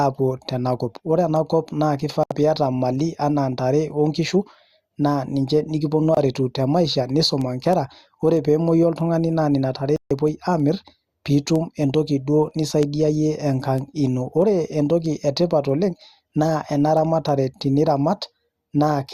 apuo tena kop ore ena kop naa kifaa piata mali oo gishu naa ninche nikipuonu aretu te maisha nisuma inkera ore peemoyu oltungani naa nina tare epoi aamirr pitum entoki ni saidiaye enkang ino, ore entoki etipat oleng naa ena ramatare enare niramat naa